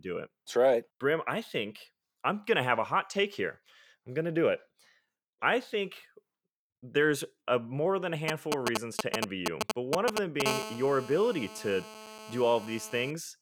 do it. That's right. Brim, I think I'm going to have a hot take here. I'm going to do it. I think there's a more than a handful of reasons to envy you, but one of them being your ability to do all of these things,